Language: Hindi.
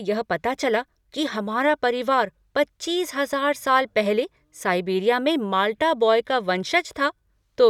यह पता चला कि हमारा परिवार पच्चीस हजार साल पहले साइबेरिया में माल्टा बॉय का वंशज था तो